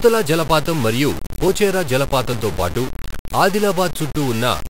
కుంతలా జలపాతం మరియు పోచేరా జలపాతంతో పాటు, ఆదిలాబాద్ చుట్టూ ఉన్న